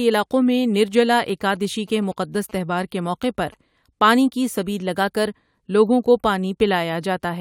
علاقوں میں نِرجَلا ایکٓادٓشِی کے مقدس تہوار کے موقع پر پانی کی سبیل لگا کر لوگوں کو پانی پلایا جاتا